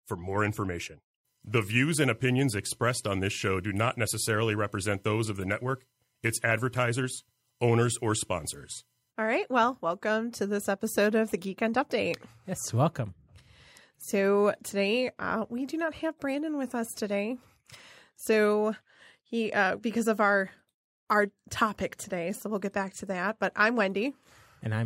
for more information. The views and opinions expressed on this show do not necessarily represent those of the network, its advertisers, owners, or sponsors. All right. Well, welcome to this episode of the Geekend Update. Yes, welcome. So today uh, we do not have Brandon with us today. So he, uh, because of our our topic today, so we'll get back to that. But I'm Wendy. And I'm